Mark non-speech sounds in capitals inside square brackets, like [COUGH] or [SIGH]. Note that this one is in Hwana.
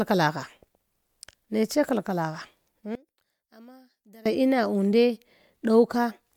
kalkalagha neche kalkalagha [HESITATION] amma dara ina unde ɗow ka